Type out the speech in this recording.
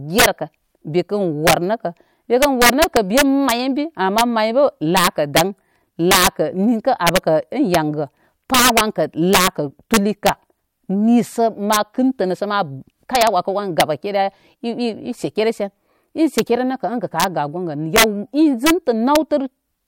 gere bekən wər nə kə. Mi kən wər nəkə ben may in bi, a mən may bə lakə daŋ, lakə ninkə abə in yaŋgəl. Pa wankə la kə tullika nisə ma kəntənə sə ma kaya yəkə ən gabaki daya isekeresen in sekure nə kə in kə a gə gonga, yaw in zintə naw